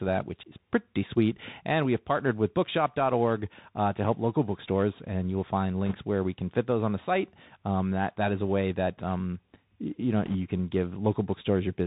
of that, which is pretty sweet. And we have partnered with bookshop.org uh, to help local bookstores, and you will find links where we can fit those on the site. Um, that That is a way that. Um, you know you can give local bookstores your